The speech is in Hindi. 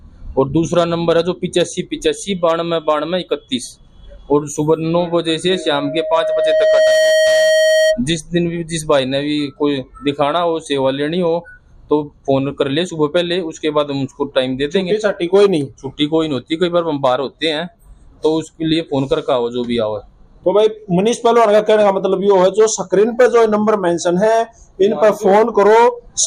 और दूसरा नंबर है जो पिचासी पिचासी बानवे बानवे इकतीस और सुबह नौ बजे से शाम के पाँच बजे तक का टाइम होता है जिस दिन भी जिस भाई ने भी कोई दिखाना हो सेवा लेनी हो तो फोन कर ले सुबह पहले उसके बाद हम उसको टाइम दे देंगे छुट्टी कोई नहीं छुट्टी कोई नहीं होती कई बार हम बाहर होते हैं तो उसके लिए फोन करके आओ जो भी आओ तो भाई मनीष पहलवान का कहने का मतलब ये है जो स्क्रीन पर जो नंबर मेंशन है इन पर फोन हाँ। करो